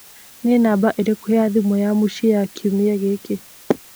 Nĩ namba ĩrĩkũ ya thimũ ya mũciĩ ya kiumia gĩkĩ?